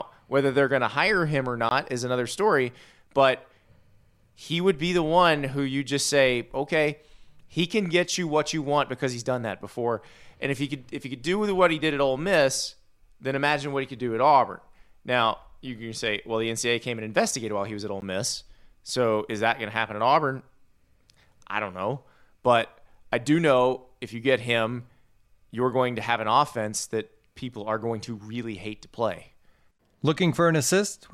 whether they're going to hire him or not is another story, but he would be the one who you just say, okay, he can get you what you want because he's done that before. And if he could, if he could do what he did at Ole Miss, then imagine what he could do at Auburn. Now, you can say, well, the NCAA came and investigated while he was at Ole Miss. So is that going to happen at Auburn? I don't know. But I do know if you get him, you're going to have an offense that people are going to really hate to play. Looking for an assist